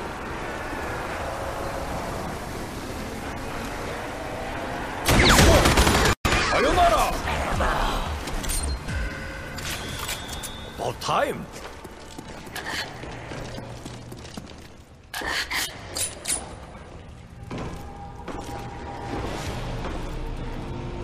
About time!